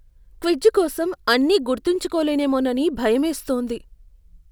Quiz కోసం అన్నీ గుర్తుంచుకోలేనేమోనని భయమేస్తోంది.